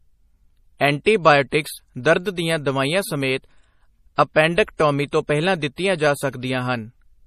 Antibiotics, ਦਰਦ ਦੀਆਂ ਦਵਾਈਆਂ ਸਮੇਤ, ਐਪੈਂਡਕਟੌਮੀ ਤੋਂ ਪਹਿਲਾਂ ਦਿੱਤੀਆਂ ਜਾ ਸਕਦੀਆਂ ਹਨ।